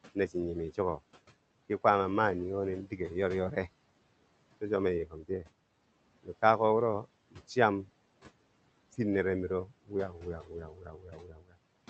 nachi nyimi chiko ki. kwaama ma nii wo nin dige yoryore, cho chuwo ma yii kom tiye mi kakukko wuro chiyam fir nere miro wiyak wiyak wiyak wiyak wiyak wiyak wiyak